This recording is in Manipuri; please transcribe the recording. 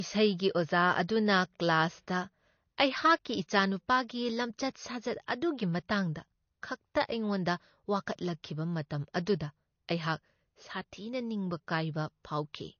ꯏꯁꯩꯒꯤ ꯑꯣꯖꯥ ꯑꯗꯨꯅ ꯀ꯭ꯂꯥꯁꯇ ꯑꯩꯍꯥꯛꯀꯤ ꯏꯆꯥꯅꯨꯄꯥꯒꯤ ꯂꯝꯆꯠ ꯁꯥꯖꯠ ꯑꯗꯨꯒꯤ ꯃꯇꯥꯡꯗ ꯈꯛꯇ ꯑꯩꯉꯣꯟꯗ ꯋꯥꯀꯠꯂꯛꯈꯤꯕ ꯃꯇꯝ ꯑꯗꯨꯗ ꯑꯩꯍꯥꯛ ꯁꯥꯊꯤꯅ ꯅꯤꯡꯕ ꯀꯥꯏꯕ ꯐꯥꯎꯈꯤ꯫